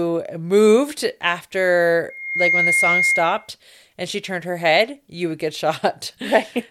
moved after, like when the song stopped and she turned her head, you would get shot. Right.